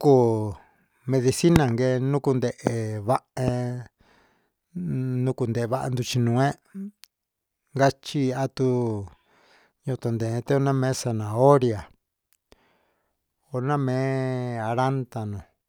yuko'o dicinan ngue yukun nden va'en nduku ndeva'a nruchinué, ngachi atuu yutundenuu mesa zanahoria yuna'a me'e arantano